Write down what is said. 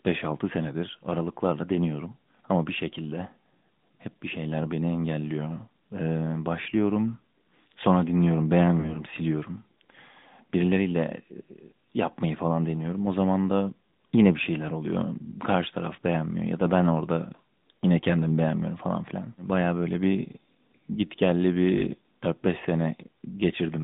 5-6 senedir aralıklarla deniyorum. Ama bir şekilde hep bir şeyler beni engelliyor. Ee, başlıyorum, sonra dinliyorum, beğenmiyorum, siliyorum. Birileriyle e, yapmayı falan deniyorum. O zaman da yine bir şeyler oluyor. Karşı taraf beğenmiyor ya da ben orada yine kendim beğenmiyorum falan filan. Baya böyle bir gitgelli bir 4-5 sene geçirdim